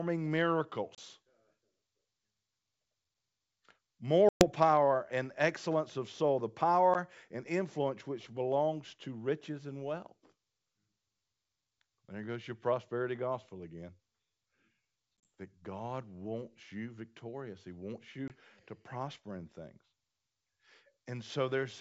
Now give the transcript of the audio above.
miracles moral power and excellence of soul, the power and influence which belongs to riches and wealth. There goes your prosperity gospel again. That God wants you victorious. He wants you to prosper in things. And so there's